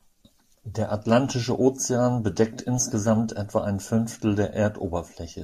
Der Atlantische Ozean bedeckt insgesamt etwa ein Fünftel der Erdoberfläche.